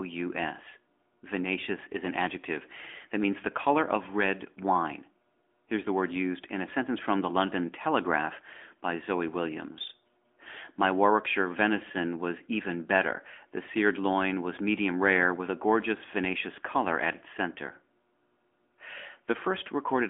U S. Vinaceous is an adjective that means the color of red wine. Here's the word used in a sentence from the London Telegraph by Zoe Williams. My Warwickshire venison was even better. The seared loin was medium rare with a gorgeous vinaceous color at its center. The first recorded